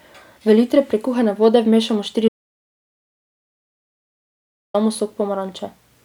V liter prekuhane vode vmešamo štiri dodamo sok pomaranče.